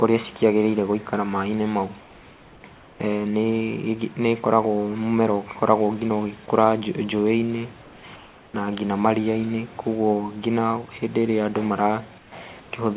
ũrĩa cikĩagĩrĩire gũikara maĩ-inĩ mau, nĩ ĩkoragwo mũmera ũgĩkoragwo nginya ũgĩkũra njũĩ-inĩ na nginya maria-inĩ koguo nginya hĩndĩ ĩrĩa andũ marakĩhũthĩra